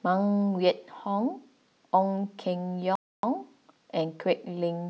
Phan Wait Hong Ong Keng Yong and Quek Ling